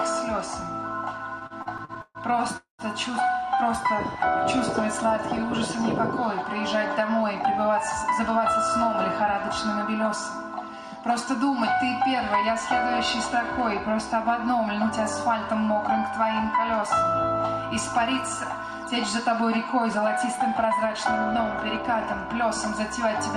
слез? Просто чувствую просто чувствовать сладкие ужасы, и непокой, приезжать домой, пребываться, забываться сном лихорадочно на белесым. Просто думать, ты первый, я следующей строкой, просто об одном льнуть асфальтом мокрым к твоим колесам. Испариться, течь за тобой рекой, золотистым прозрачным дном, перекатом, плесом затевать тебя